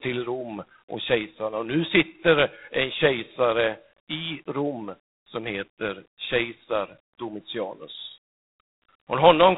till Rom och kejsarna. Och nu sitter en kejsare i Rom som heter kejsar Domitianus. Om honom